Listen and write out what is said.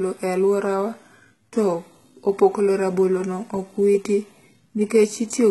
e alworawa to opoklo rabolo no ok witi. Nikech itiyo